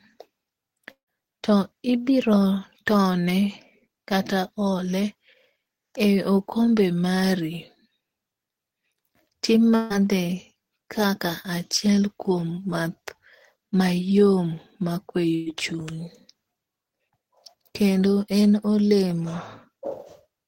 to ibiro tone kata ole e okombe mari timadhe kaka achiel kuom math mayom ma kweyo chuny. Kendo en olemo